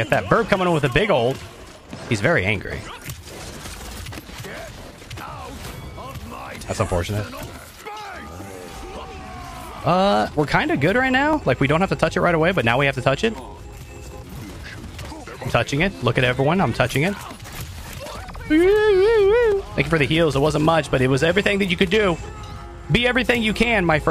get that. Burb coming in with a big old. He's very angry. That's unfortunate. Uh, we're kind of good right now. Like, we don't have to touch it right away, but now we have to touch it touching it. Look at everyone. I'm touching it. Thank you for the heals. It wasn't much, but it was everything that you could do. Be everything you can, my